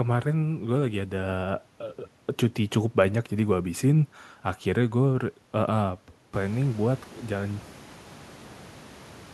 kemarin gue lagi ada eh, eh, cuti cukup banyak, jadi gue habisin. Akhirnya gue planning buat jalan.